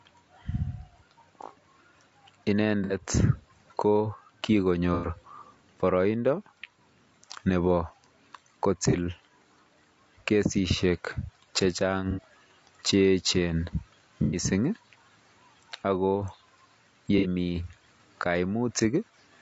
inendet ko kikonyir barainod kitik cheyechen mising akoyemi